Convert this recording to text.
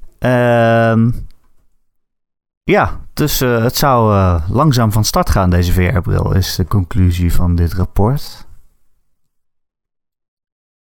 Ehm, ja, dus het zou langzaam van start gaan, deze VR-bril, is de conclusie van dit rapport.